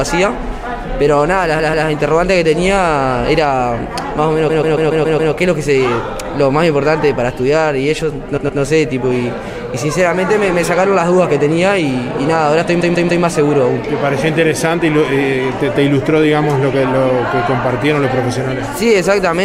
abogacía. Pero nada, las interrogantes que tenía era más o menos qué es lo que se lo más importante para estudiar y ellos, no sé, tipo, y, sinceramente me, sacaron las dudas que tenía y, nada, ahora estoy más seguro. Aún. ¿Te pareció interesante y eh, te, ilustró, digamos, lo que, lo que compartieron los profesionales? Sí, exactamente,